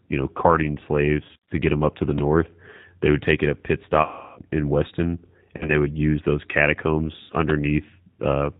you know, carting slaves to get them up to the north. They would take it a pit stop in Weston and they would use those catacombs underneath uh,